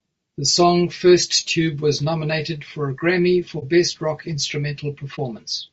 The song "First Tube" was nominated for a Grammy for Best Rock Instrumental Performance.